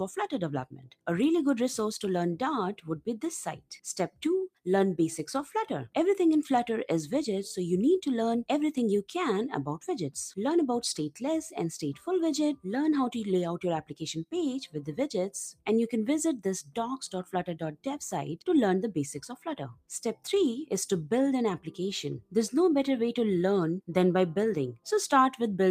for Flutter development. A really good resource to learn Dart would be this site. Step 2. Learn basics of Flutter. Everything in Flutter is widgets, so you need to learn everything you can about widgets. Learn about stateless and stateful widget, learn how to lay out your application page with the widgets, and you can visit this docs.flutter.dev site to learn the basics of Flutter. Step 3 is to build an application. There's no no better way to learn than by building. So start with